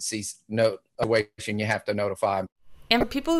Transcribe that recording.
note, situation, you have to notify them. And people